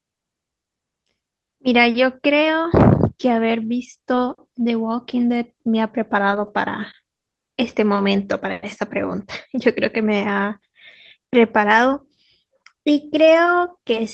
Mira, yo creo que haber visto The Walking Dead me ha preparado para este momento, para esta pregunta. Yo creo que me ha preparado y creo que